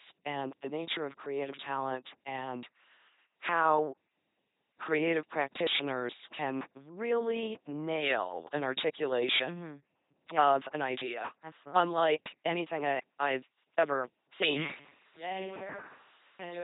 and the nature of creative talent and how creative practitioners can really nail an articulation mm-hmm. yeah. of an idea. Absolutely. Unlike anything I, have ever seen yeah. anywhere. And so